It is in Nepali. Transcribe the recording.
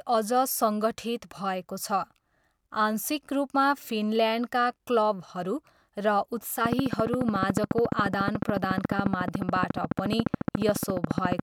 अझ सङ्गठित भएको छ, आंशिक रूपमा फिनल्यान्डका क्लबहरू र उत्साहीहरू माझको आदानप्रदानका माध्यमबाट पनि यसो भएको